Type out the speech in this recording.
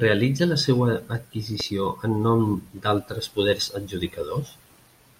realitza la seua adquisició en nom d'altres poders adjudicadors?